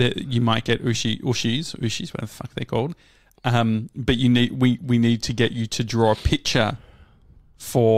you might get ushi ushis ushis whatever the fuck they're called. Um, but you need we we need to get you to draw a picture for